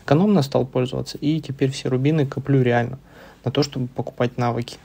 экономно стал пользоваться, и теперь все рубины коплю реально на то, чтобы покупать навыки.